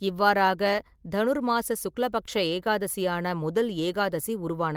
இவ்வாறாக, தனுர்மாச சுக்ல பக்ஷ ஏகாதசியான முதல் ஏகாதசி உருவானது.